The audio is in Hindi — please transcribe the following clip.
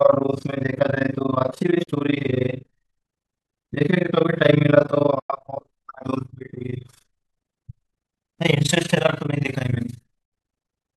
और उसमें देखा जाए तो अच्छी भी स्टोरी है देखेंगे कभी टाइम मिला तो आप और दोस्त बैठेंगे नहीं इंटरस्टेलर तो नहीं देखा है मैंने